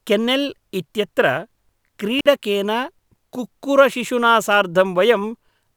kennel इत्यत्र क्रीडकेन कुक्कुरशिशुना सार्धं वयम्